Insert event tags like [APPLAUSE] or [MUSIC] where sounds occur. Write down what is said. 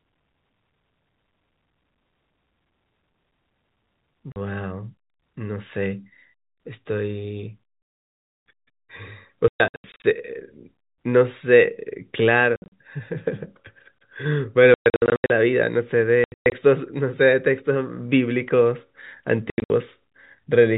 Wow. No sé. Estoy. O sea, se- no sé, claro. [LAUGHS] Bueno, perdóname la vida, no sé de textos, no sé de textos bíblicos antiguos,